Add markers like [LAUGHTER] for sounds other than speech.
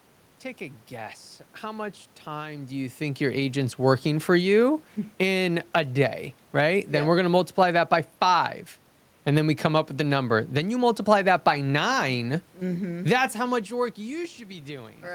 take a guess how much time do you think your agent's working for you [LAUGHS] in a day right then yeah. we're going to multiply that by five and then we come up with the number. Then you multiply that by 9 mm-hmm. That's how much work you should be doing.